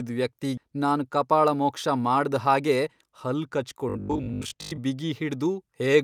ವ್ಯಕ್ತಿಗೆ ನಾನ್ ಕಪಾಳಮೋಕ್ಷ ಮಾಡ್ದ್ ಹಾಗೆ ಹಲ್ಲ್ ಕಚ್ಕೊಂಡು ಮುಷ್ಠಿ ಬಿಗಿಹಿಡ್ದು ಹೇಗೋ